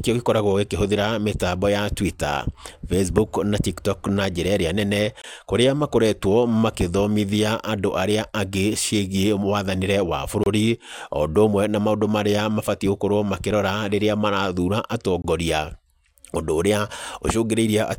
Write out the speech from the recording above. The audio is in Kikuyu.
nĩkĩo gĩkoragwo gĩkĩhũthĩra mĩtambo ya Twitter, Facebook, na Tiktok na njĩra ĩrĩa nene, kũrĩa makoretwo makĩthomithia andũ arĩa angĩ ciĩgiĩ mwathanĩre wa bũrũri, o ũndũ ũmwe na maũndũ marĩa mabatiĩ gũkorwo makĩrora rĩrĩa marathura atongoria. Ũndũ ũrĩa ũcũngĩrĩirie